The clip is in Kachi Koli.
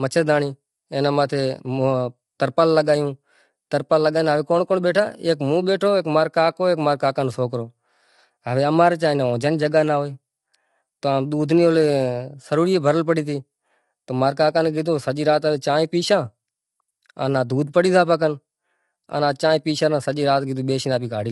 دلجا ہالوی سے۔ دلجا آلشاں تو آگر کامیاب تھاشاں ان جیکڈنہں دلجا ئی ناں